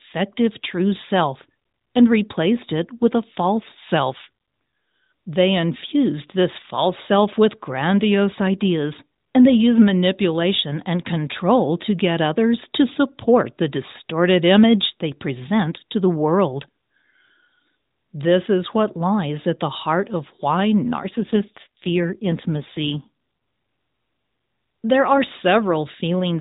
defective true self and replaced it with a false self. They infused this false self with grandiose ideas, and they use manipulation and control to get others to support the distorted image they present to the world. This is what lies at the heart of why narcissists fear intimacy. There are several feelings